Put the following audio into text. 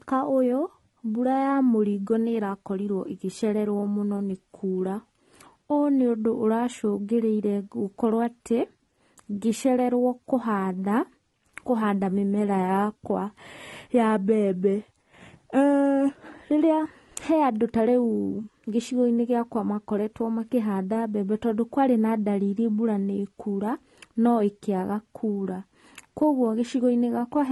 ũyũ mbura ya mũringo nĩ ĩrakorirwo ĩgĩcererwo mũno nĩ kuura, ũũ nĩ ũndũ ũracũngĩrĩire gũkorwo atĩ, ngĩcererwo kũhanda, kũhanda mĩmera yakwa ya mbembe. aah Rĩrĩa he andũ ta rĩu gĩcigo-inĩ gĩakwa makoretwo makĩhanda mbembe, tondũ kwarĩ na ndariri mbura nĩ ĩkuura no ĩkĩaga kuura, koguo gĩcigo-inĩ gĩakwa he